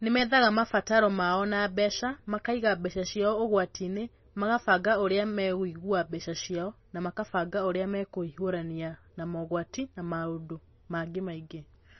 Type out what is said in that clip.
Nĩ methaga mabataro mao ma mbeca, makaiga mbeca ciao ũgwati-inĩ, makabanga ũrĩa megũiga mbeca ciao, na makabanga ũrĩa megũhiũrania na mogwati, na maũndũ mangĩ maingĩ.